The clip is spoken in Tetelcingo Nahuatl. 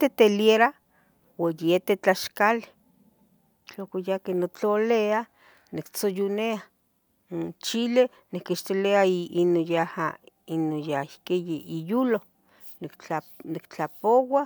teliera ua iete tlaxcali tlaocoyaqui notlaolea nictzoyunia, inchile niquixtilia ino yaha inon iquii iyulu nictla nictlapouah